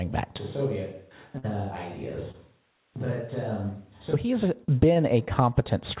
back to Soviet uh, ideas. But um, so he's been a competent